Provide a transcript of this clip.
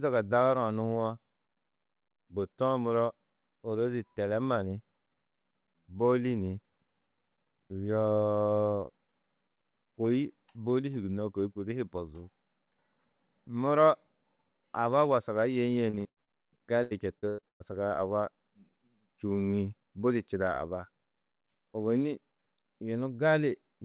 zaga daarã nuwo: Bôtu-ã muro ôrozi telema ni bôli ni yoo kôi bôli gunnoo, kôi gudi hi bozú. Muro aba wasaga yeîe muro gali di wasga aba čûuŋi budi čidaa aba, ôwonni yunu gali